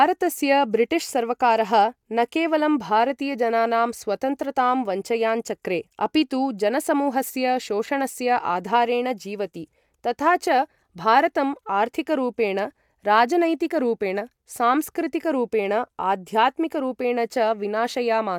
भारतस्य ब्रिटिश् सर्वकारः न केवलं भारतीयजनानाम् स्वतन्त्रतां वञ्चयाञ्चक्रे, अपितु जनसमूहस्य शोषणस्य आधारेण जीवति, तथा च भारतं आर्थिकरूपेण, राजनैतिकरूपेण, सांस्कृतिकरूपेण, आध्यात्मिकरूपेण च विनाशयामास।